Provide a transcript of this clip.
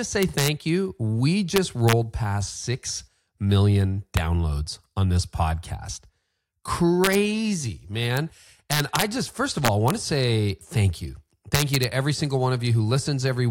just say thank you? We just rolled past 6 million downloads on this podcast crazy, man. And I just, first of all, want to say thank you. Thank you to every single one of you who listens every